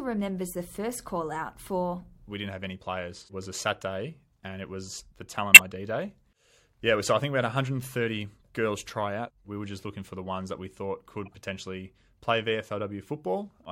remembers the first call out for. We didn't have any players. It was a Saturday and it was the Talent ID Day. Yeah, so I think we had 130 girls try out. We were just looking for the ones that we thought could potentially play VFLW football. I